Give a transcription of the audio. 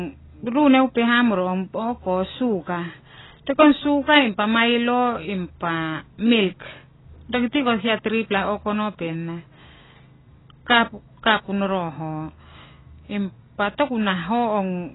ruu neupe hamuro ong o'ko sugar, roki ong sugar impa milo impa milk. Roki tiko hiya tripla o'ko nopenana cup, cup noroh ho. Impa toku nah ho ong,